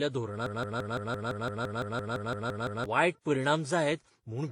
धोरणांचो वायट परिणाम जायत म्हूण